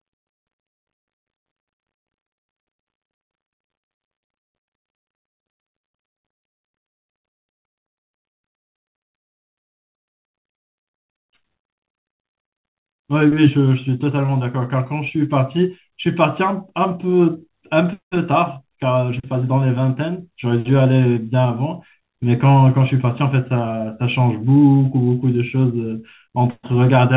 Oui, oui, je, je suis totalement d'accord. Car quand je suis parti, je suis parti un, un peu, un peu tard, car je suis parti dans les vingtaines. J'aurais dû aller bien avant. Mais quand, quand je suis parti, en fait, ça, ça change beaucoup, beaucoup de choses euh, entre regarder